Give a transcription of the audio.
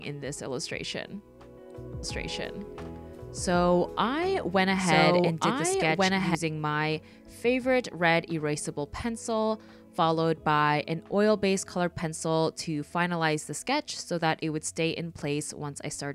in this illustration. So I went ahead and did the sketch using my favorite red erasable pencil, followed by an oil-based color pencil to finalize the sketch so that it would stay in place once I started